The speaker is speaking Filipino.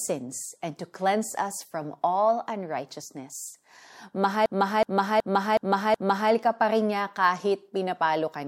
sins and to cleanse us from all unrighteousness. Mahal ka pa rin niya kahit pinapalo ka